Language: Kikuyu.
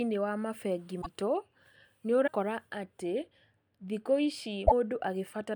thĩinĩ wa mabengi maitũ, nĩ ũrakora atĩ, thikũ ici mũndũ agĩbatara